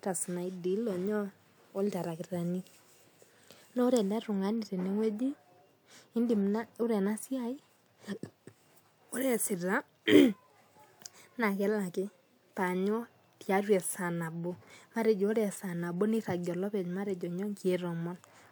olderefani loltarakitani na ore eletungani tenewueji indim ore easita na kelaki tiatua esaa nabo matejo ore tesaa nabo niragie olopeny matejo nkiek tomon